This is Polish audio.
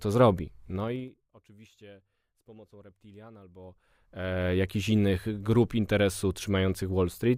to zrobi. No i oczywiście z pomocą reptilian albo e, jakichś innych grup interesu trzymających Wall Street